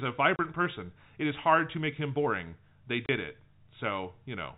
a vibrant person. It is hard to make him boring. They did it, so you know.